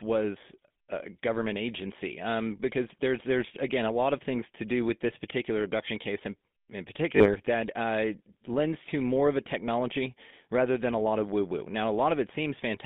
was a government agency um, because there's there's again a lot of things to do with this particular abduction case in, in particular that uh, lends to more of a technology rather than a lot of woo woo. Now a lot of it seems